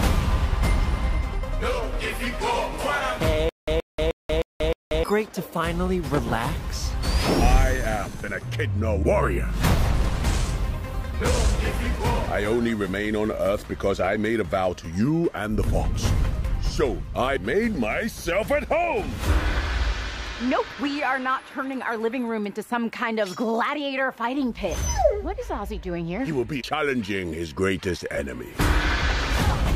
hey, great to finally relax? I am an Echidna warrior. I only remain on Earth because I made a vow to you and the Fox. So I made myself at home! Nope, we are not turning our living room into some kind of gladiator fighting pit. What is Ozzy doing here? He will be challenging his greatest enemy. Is